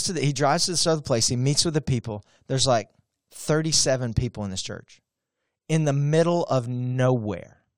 to the, he drives to this other place. He meets with the people. There's like 37 people in this church in the middle of nowhere.